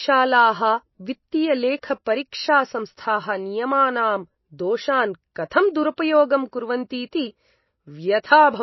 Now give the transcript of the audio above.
विशालाः वित्तीयलेखपरीक्षासंस्थाः नियमानां दोषान् कथं दुरुपयोगं कुर्वन्तीति व्यथा